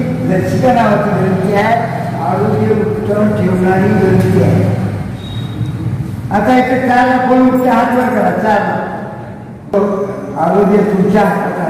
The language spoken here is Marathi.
लसिका नावाची ग्रंथी आरोग्य उत्तम ठेवणारी ग्रंथी आहे आता इथे चार आपण उठते हातवर करा चार आरोग्य तुमच्या हातात